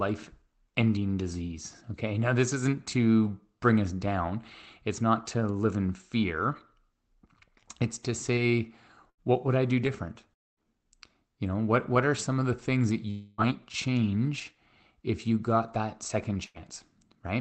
life ending disease. Okay, now this isn't to bring us down, it's not to live in fear, it's to say, what would I do different? You know, what, what are some of the things that you might change if you got that second chance, right?